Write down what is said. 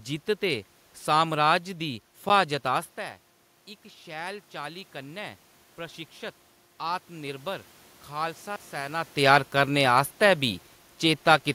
जित्त ते सामराज दी फ्हाजत आस्तै इक शैल चाल्ली कन्नै प्रशिक्षत, आत्मनिर्भर खालसा सैना त्यार करने आस्तै बी चेता